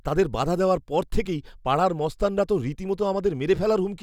তাদের বাধা দেওয়ার পর থেকেই পাড়ার মস্তানরা তো রীতিমতো আমাদের মেরে ফেলার হুমকি